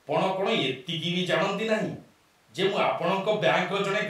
ଆପଣ କ'ଣ ଏତିକି ବି ଜାଣନ୍ତି ନାହିଁ ଯେ ମୁଁ ଆପଣଙ୍କ ବ୍ୟାଙ୍କ'ର ଜଣେ